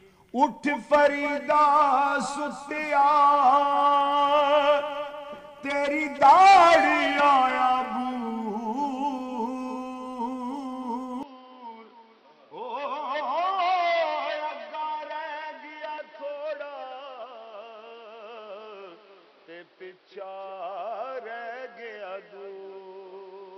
उठ फरीदा सुतिया ते पिछार गया दूर